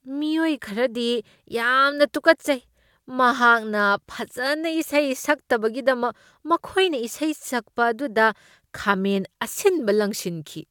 ꯃꯤꯑꯣꯏ ꯈꯔꯗꯤ ꯌꯥꯝꯅ ꯇꯨꯀꯠꯆꯩ꯫ ꯃꯍꯥꯛꯅ ꯐꯖꯅ ꯏꯁꯩ ꯁꯛꯇꯕꯒꯤꯗꯃꯛ ꯃꯈꯣꯏꯅ ꯏꯁꯩ ꯁꯛꯄ ꯑꯗꯨꯗ ꯈꯥꯃꯦꯟ ꯑꯁꯤꯟꯕ ꯂꯪꯁꯤꯟꯈꯤ꯫